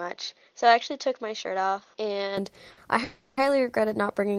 much. So I actually took my shirt off and I highly regretted not bringing